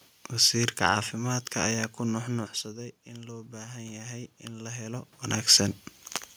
Wasiirka caafimaadka ayaa ku nuux nuuxsaday in loo baahan yahay in la helo wanaagsan.